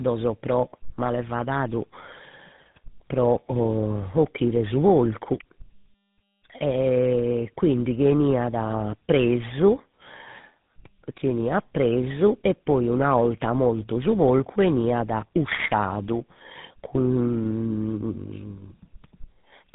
pro malevadadu pro 'occhire su porcu e quindi chi 'eniat presu chi 'eniat presu e poi una 'olta mortu su porcu 'eniat usciadu cun